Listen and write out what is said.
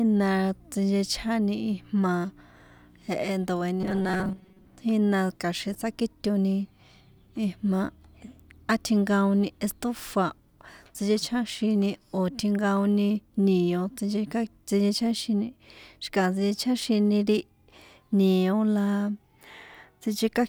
ína tsinchechjáni ijma̱ jehe ndoe̱ni a na ína kja̱xin tsákitoni ijma̱ á tjinkaoni estufa sinchechjáxini o̱ tjinkaoni nio̱ tsincheka sinchchjáxini xi̱kaha sinchechjáxini ri nio̱ la sincheká